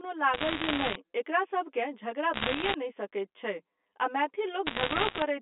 लागल जे नहि एकरा सभकेँ झगड़ा भइए नहि सकैत छै आ मैथिल लोक झगड़ो करैत